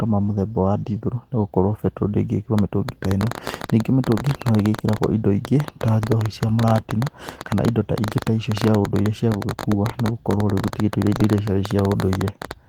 mũthemba wa ndithero nĩgũkorwo mbetero ndĩngĩgĩkĩrwo mĩtũngi ta ĩno, ningĩ mĩtũngi no ĩgĩkĩragwo indo ingĩ ta njohi cia mũratina kana indo ingĩ ta icio cia ũndũire cia gũgĩkua nĩgũkorwo rĩu gũtigĩtũire indo irĩa ciarĩ cia ũndũire.